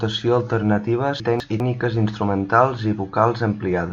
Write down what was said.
notació alternatives i tècniques instrumentals i vocals ampliades.